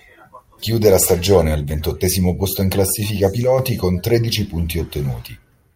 Chiude la stagione al ventottesimo posto in classifica piloti con tredici punti ottenuti.